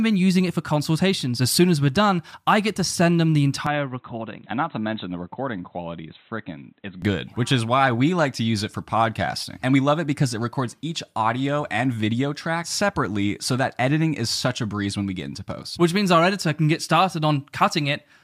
been using it for consultations. As soon as we're done, I get to send them the entire recording. And not to mention the recording quality is freaking it's good, which is why we like to use it for podcasting. And we love it because it records each audio and video track separately so that editing is such a breeze when we get into post. Which means our editor can get started on cutting it